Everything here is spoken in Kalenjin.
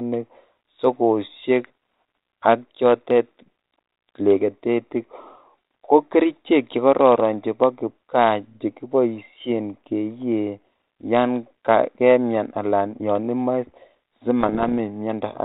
sogosiek ak chotet legetetik, ko kerichek che kororon chebo kipkaa chekiboisien keyee yon kemian anan yon imoe simanamin miondo